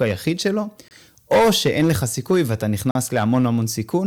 היחיד שלו, או שאין לך סיכוי ואתה נכנס להמון המון סיכון,